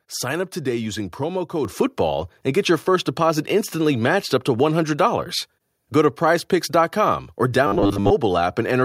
Sign up today using promo code FOOTBALL and get your first deposit instantly matched up to $100. Go to prizepicks.com or download the mobile app and enter